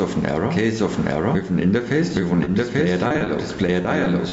In case of an error, with an interface you want to display a dialog, while on the